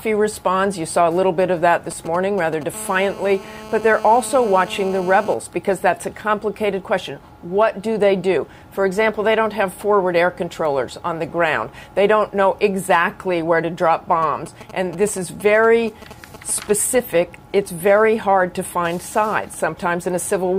responds. You saw a little bit of that this morning, rather defiantly. But they're also watching the rebels because that's a complicated question. What do they do? For example, they don't have forward air controllers on the ground, they don't know exactly where to drop bombs. And this is very specific, it's very hard to find sides. Sometimes in a civil